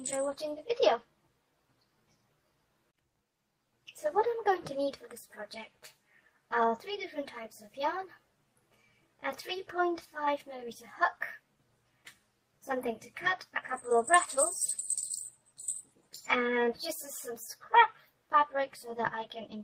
enjoy watching the video. So what I'm going to need for this project are three different types of yarn, a 3.5mm hook, something to cut, a couple of rattles, and just some scrap fabric so that I can